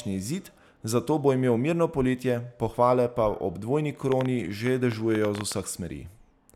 izid, zato bo imel mirno poletje, pohvale pa ob dvojni kroni že dežujejo z vseh smeri.